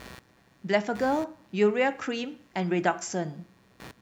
Blephagel Urea Cream and Redoxon